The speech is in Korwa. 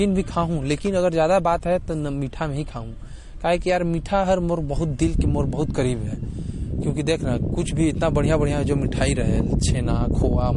मीठा मोर दिल के बहुते करीब हवे अउ मोके नमकीन से ज्यादा पसंदों